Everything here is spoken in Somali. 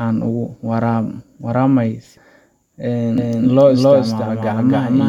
uga warramay sida loo isticmaalo gacmaha iyo